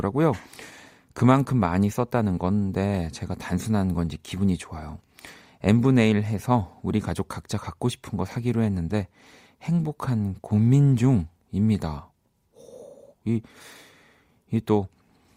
그만큼 많이 썼다는 건데, 네, 제가 단순한 건지 기분이 좋아요. m 분의1 해서 우리 가족 각자 갖고 싶은 거 사기로 했는데, 행복한 고민 중입니다. 이, 이 또,